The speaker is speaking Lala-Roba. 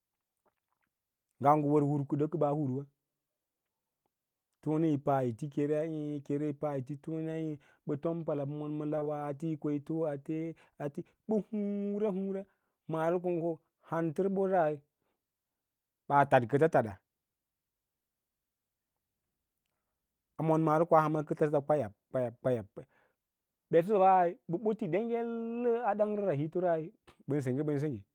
ngau ngə wər hur ku ɗa kə ɓaa huruwa, tone yi pa yiri keraa e` kene yi pa yi ti tone e ɓə tom pala ate yi mon ma lawa ateu yi ko yi foo ate ɓə hǔǔra hǔǔra maaso ko ngə ho hamtər ɓoss ɓaa takəta taɗa ka mon maaso koa ham a kəta səta kwayab kwayab kwayab, kwayab. Ɓetsbai bə ɓoli ɗengekə a dangrəra hitore bən senggən ɓən sengge